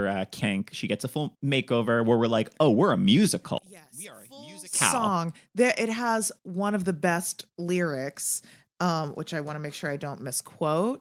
uh, Candy Pink. She gets a full makeover where we're like, oh, we're a musical. Yes, we are a musical song. There, it has one of the best lyrics, um, which I want to make sure I don't misquote.